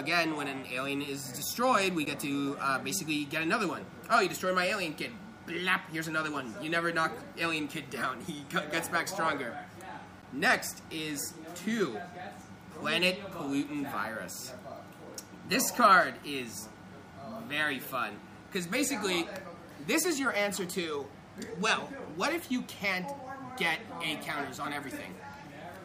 again, when an alien is destroyed, we get to uh, basically get another one. Oh, you destroyed my alien kid. Blap, here's another one. You never knock alien kid down. He gets back stronger. Next is two, Planet Pollutant Virus. This card is very fun because basically, this is your answer to, well, what if you can't get A counters on everything?